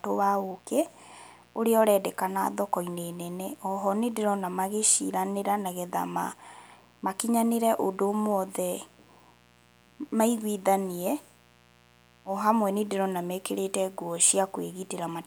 wa ũkĩ ũrĩa ũrendekana thoko-inĩ nene. Oho nĩ ndĩrona magĩciranĩra nĩgetha ma makĩnyanĩre ũndũ ũmwe othe maiguithanie. O hamwe nĩ ndĩrona mekĩrĩte nguo cia kwĩgitĩra